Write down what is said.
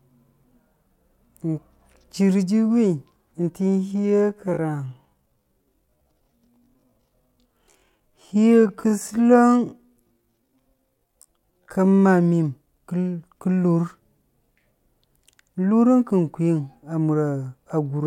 jii rə jiiguwi, n'kwi hiiya kərang, hiiya kɨssɨlong kən ma miim kən- kən lur, n'lurəng kən kwii a mura gur